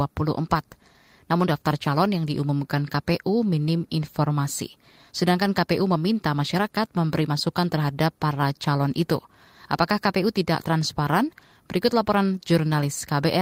Namun daftar calon yang diumumkan KPU minim informasi. Sedangkan KPU meminta masyarakat memberi masukan terhadap para calon itu. Apakah KPU tidak transparan? Berikut laporan jurnalis KBR